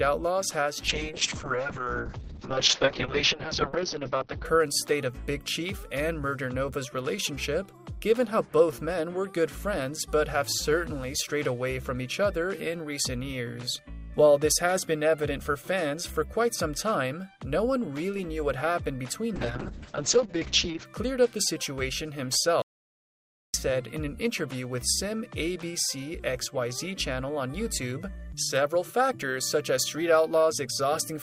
Outlaws has changed forever. Much speculation has arisen about the current state of Big Chief and Murder Nova's relationship, given how both men were good friends but have certainly strayed away from each other in recent years. While this has been evident for fans for quite some time, no one really knew what happened between them until Big Chief cleared up the situation himself, said in an interview with Sim ABC XYZ channel on YouTube Several factors, such as Street Outlaw's exhausting